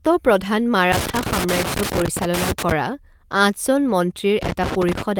অষ্টপ্ৰধান মাৰাঠা সাম্ৰাজ্য পৰিচালনা কৰা আঠজন মন্ত্ৰীৰ এটা পৰিষদ